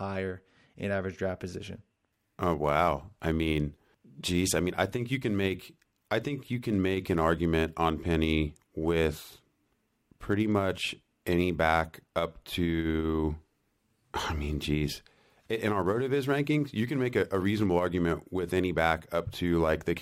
higher in average draft position? Oh wow! I mean, geez, I mean, I think you can make I think you can make an argument on Penny with pretty much any back up to, I mean, geez, in our rotoviz rankings, you can make a, a, reasonable argument with any back up to like the